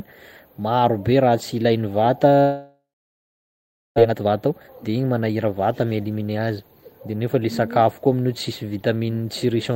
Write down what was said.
maro be raha tsy ilain'ny vata agnaty vata ao, de igny manahira vata mi-éliminer azy, de nefa le sakafo koa amin'io tsisy vitamine, tsy riche